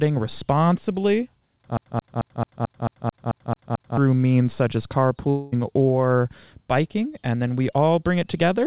responsibly. through means such as carpooling or biking, and then we all bring it together